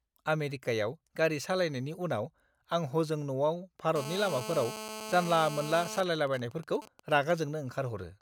आमेरिकायाव गारि सालायनायनि उनाव, आं हजों न'आव भारतनि लामाफोराव जानला-मोनला सालायलाबायनायफोरखौ रागा जोंनो ओंखारहरो!